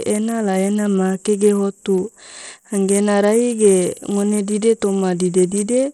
ena la ena ma ake ge hotu rangena rai ge ngone dide toma dide dide